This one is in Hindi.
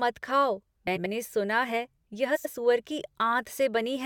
मत खाओ। मैंने सुना है कि यह सुअर की आंत से बनी